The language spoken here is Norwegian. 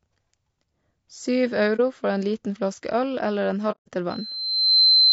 Syv euro for en liten flaske øl eller en halvliter vann.